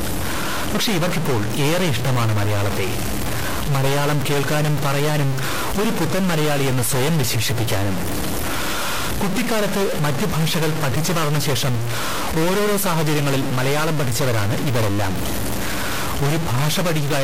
പക്ഷെ ഇവർക്കിപ്പോൾ ഏറെ ഇഷ്ടമാണ് മലയാളത്തെ മലയാളം കേൾക്കാനും പറയാനും ഒരു പുത്തൻ മലയാളി എന്ന് സ്വയം വിശേഷിപ്പിക്കാനും കുട്ടിക്കാലത്ത് മറ്റു ഭാഷകൾ പഠിച്ചു വളർന്ന ശേഷം ഓരോരോ സാഹചര്യങ്ങളിൽ മലയാളം പഠിച്ചവരാണ് ഇവരെല്ലാം ഒരു ഭാഷ പഠിക്കുക